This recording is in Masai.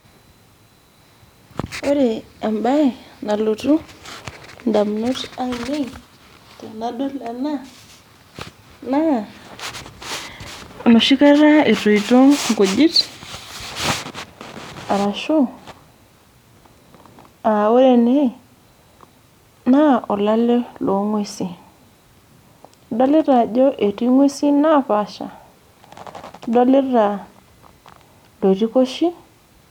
Ore mbae nalotu edamunot ainei tenadol ena naa enoshi kataa etoito nkujit arashu ore ene olale loo ng'uesi adolita Ajo eti ng'uesi naapasha adolita iloitikoshi